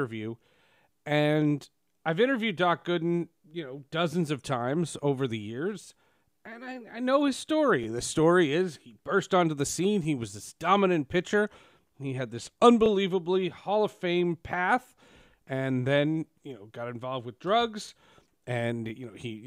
interview. And I've interviewed Doc Gooden, you know, dozens of times over the years, and I, I know his story. The story is he burst onto the scene, he was this dominant pitcher, he had this unbelievably Hall of Fame path, and then, you know, got involved with drugs. And, you know, he